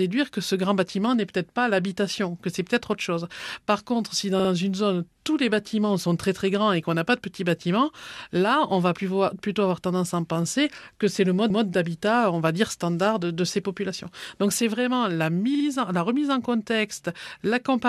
déduire que ce grand bâtiment n'est peut-être pas l'habitation, que c'est peut-être autre chose. Par contre, si dans une zone tous les bâtiments sont très très grands et qu'on n'a pas de petits bâtiments, là, on va plutôt avoir tendance à penser que c'est le mode d'habitat, on va dire, standard de, ces populations. Donc c'est vraiment la, mise la remise en contexte, la